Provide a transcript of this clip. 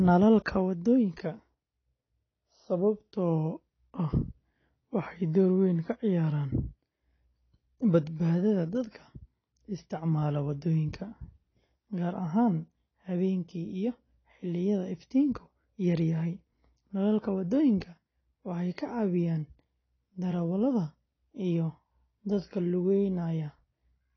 nalalka waddooyinka sababtoo ah waxay door weyn ka ciyaaraan badbaadada dadka isticmaala waddooyinka, gaar ahaan habeenkii iyo xilliyada iftiinku yar yahay. Nalalka waddooyinka waxay ka caawiyaan darawalada iyo dadka lugeynaya